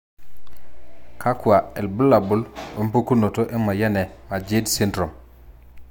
kakwa ilbulabul opukunoto emoyian e Majeed sydrome?